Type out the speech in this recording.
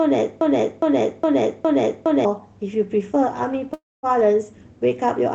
or if you prefer army parlance wake up your